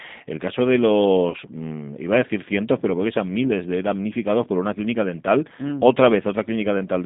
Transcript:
El caso de los, mm, iba a decir cientos, pero creo porque sean miles de damnificados por una clínica dental. Mm. Otra vez, otra clínica dental de